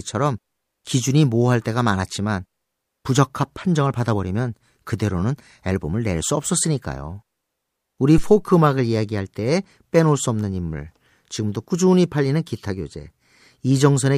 이야기처럼 기준이 모호할 때가 많았지만 부적합 판정을 받아버리면 그대로는 앨범을 낼 수 없었으니까요. 우리 포크 음악을 이야기할 때 빼놓을 수 없는 인물, 지금도 꾸준히 팔리는 기타 교재, 이정선의